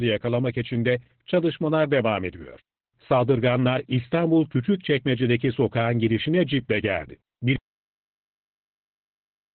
yakalamak için de çalışmalar devam ediyor. Saldırganlar İstanbul Küçükçekmece'deki sokağın girişine ciple geldi. Biri tabanını